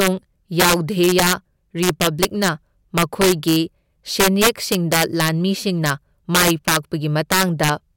ꯌꯥꯎꯙꯦꯌ ꯔꯤꯄꯕ꯭ꯂꯤꯛꯅ ꯃꯈꯣꯏꯒꯤ ꯁꯦꯟꯌꯦꯛꯁꯤꯡꯗ ꯂꯥꯟꯃꯤꯁꯤꯡꯅ ꯃꯥꯏꯄꯥꯛꯄꯒꯤ ꯃꯇꯥꯡꯗ